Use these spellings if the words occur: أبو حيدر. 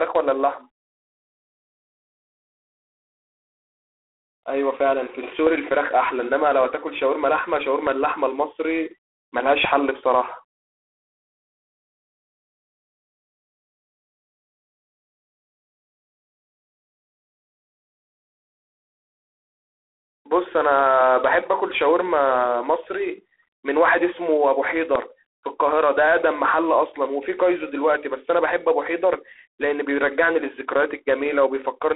ولا اللحمه ايوه فعلا في السوري الفراخ احلى انما لو هتاكل شاورما لحمه شاورما اللحمه المصري ملهاش حل بصراحه بص انا بحب اكل شاورما مصري من واحد اسمه ابو حيدر في القاهره ده اقدم محل اصلا وفي كايزو دلوقتي بس انا بحب ابو حيدر لان بيرجعني للذكريات الجميله وبيفكرني